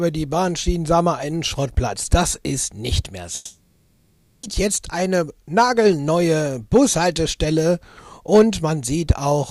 über die Bahnschienen, sah man einen Schrottplatz. Das ist nicht mehr so. sieht jetzt eine nagelneue Bushaltestelle und man sieht auch